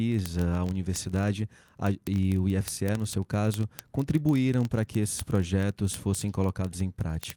pesquisa, a universidade a, e o IFCE, no seu caso, contribuíram para que esses projetos fossem colocados em prática.